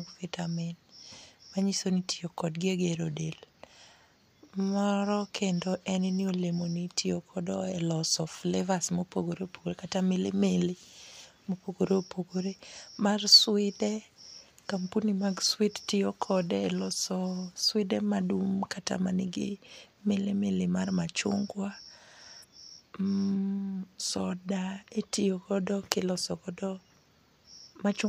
vitamin manyiso ni itiyo kodgi e egero del .Moro kendo en ni olemo ni itiyo kodo e loso flavours mopogore opogore kata milimili mopogore opogore mar swide. Kampuni mag swiit tiyo kode e loso swide madung' kata milimili mar machungwa. Soda itiyo godo kiloso godo machunga